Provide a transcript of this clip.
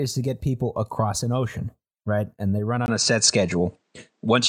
is to get people across an ocean, right? And they run on a set schedule. Once